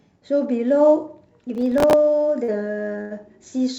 so below below the seesaw